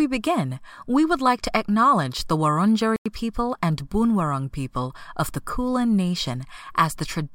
we begin, we would like to acknowledge the Wurundjeri people and Boonwurrung people of the Kulin Nation as the